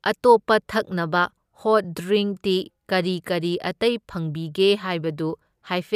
ꯑꯇꯣꯞꯄ ꯊꯛꯅꯕ ꯍꯣꯠ ꯗ꯭ꯔꯤꯡꯛꯇꯤ ꯀꯔꯤ ꯀꯔꯤ ꯑꯇꯩ ꯐꯪꯕꯤꯒꯦ ꯍꯥꯢꯕꯗꯨ